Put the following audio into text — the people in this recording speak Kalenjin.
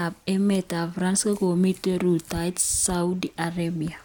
ap emet ap france ngomiten rutaet Saudi Arabia